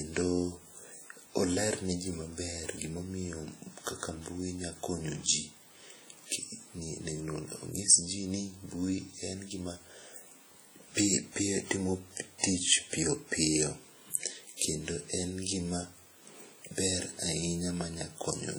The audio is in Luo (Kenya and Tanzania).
,kendo oler ne ii ma ber gi ma omiyo kaka mbui nyalo konyo ji ong'is ji ni mbui en gi ma timo tich piyo piyo kendo en gi ma ber ahinya ma nya konyo